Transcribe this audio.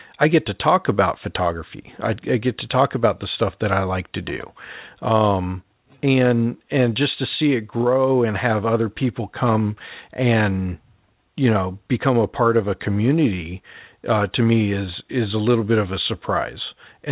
I get to talk about photography. I, I get to talk about the stuff that I like to do. Um, and and just to see it grow and have other people come and you know become a part of a community uh, to me is is a little bit of a surprise.